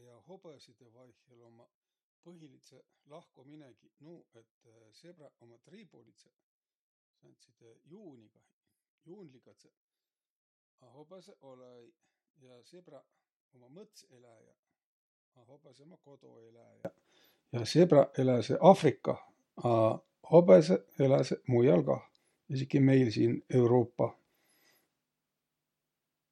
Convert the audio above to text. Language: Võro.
ja hobõsidõ vaihõl ummaq põhilidsõq lahkominegiq nuuq, et sebräq ummaq triibulidsõq, sääntside juunigaq, juunligadsõq, a hobõsõq olõ-õiq. Ja sebräq ummaq mõtseläjäq, a hobõsõq ummaq kodoeläjäq. Ja sebräq eläseq Afrikah, a hobõsõq eläseq muial kah, esiki meil siin, Euruupah.